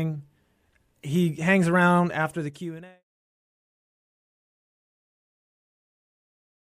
He hangs around after the Q and A up at the front of the stage we're like, we want to meet him, but there's like 300